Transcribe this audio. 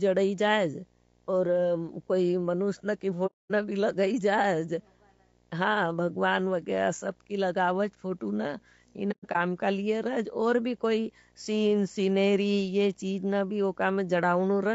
जड़ाई जाज। और कोई मनूस ना की फ़ोटो ना भी लगाई जाज। हाँ भगवान वगया सब की लगावज फोटो ना इना काम का लिये रह जौर भी कोई सीन, सीनेरी ये चीज ना भी वो काम जड़ाऊन रह।